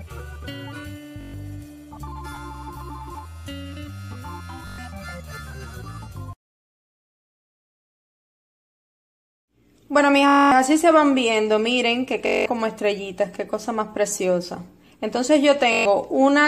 Bueno, mis así se van viendo. Miren que quedan como estrellitas. Qué cosa más preciosa. Entonces yo tengo una